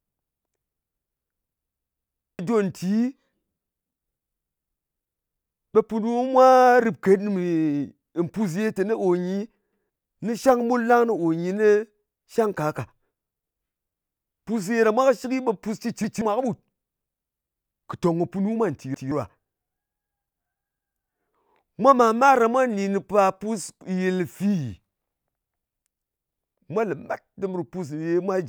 Mpì ye don nti, ɓe punu mwa rɨp ket pùs ye teni ò nyi ni shang ɓul, ɗang nɨ ò nyi shang ka kà. Pus ye ɗa mwa kɨshɨkɨ, ɓe pus shitcɨn mwa mwà kɨɓut. Kɨ̀ tòng kɨ punu mwa ntì ɗa ɗo ɗa. Mwa màr-mar ɗa mwa nɗìn pàr pus nyìlfi. Mwa lemet dɨm ru pus ye mwa